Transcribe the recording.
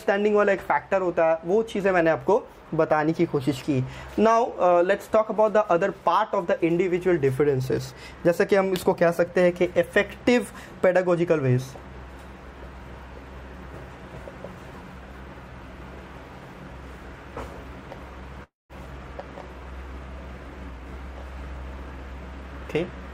understanding वाला एक factor होता है वो चीज़ें मैंने आपको बताने की कोशिश की now let's talk about the other part of the individual differences जैसे कि हम इसको कह सकते हैं कि इफ़ेक्टिव पेडागोजिकल वेज